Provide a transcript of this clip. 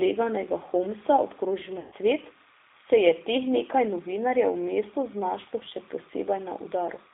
obleganega Homsa obkrožila svet, se je teh nekaj novinarjev v mestu znašlo še posebej na udaru.